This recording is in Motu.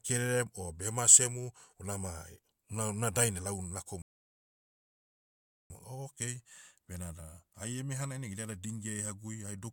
kererem, o bemasemu, unama- una- una dainai, lau nakomu o okay. Benada, hai eme hanai negan idi ela dingiai eha gui hai